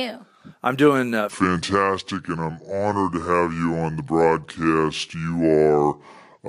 you? I'm doing uh, fantastic, and I'm honored to have you on the broadcast. You are